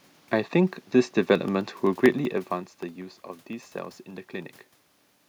I think this development will greatly advance the use of these cells in the clinic